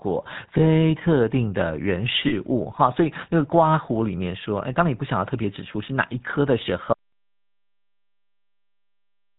果，非特定的人事物哈。所以那个刮胡里。里面说，哎，当你不想要特别指出是哪一颗的时候，不